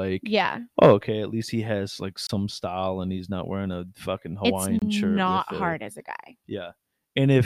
Like, yeah. Oh, okay. At least he has like some style and he's not wearing a fucking Hawaiian it's shirt. Not hard as a guy. Yeah. And